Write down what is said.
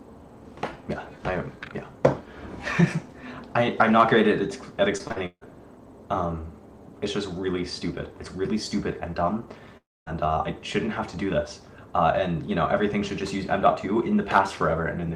yeah, I am, yeah. I, I'm not great at, at explaining it. Um, it's just really stupid. It's really stupid and dumb, and uh, I shouldn't have to do this. Uh, and you know everything should just use m.2 in the past forever and in the